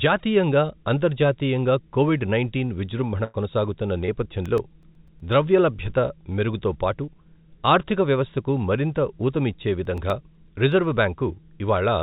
జాతీయంగా, అంతర్జాతీయంగా covid nineteen విజృంభణ కొనసాగుతున్న నేపథ్యంలో ద్రవ్యలభ్యత మెరుగుతోపాటు ఆర్థిక వ్యవస్థకు మరింత ఊతమిచ్చే విధంగా రిజర్వు బ్యాంకు ఇవాళ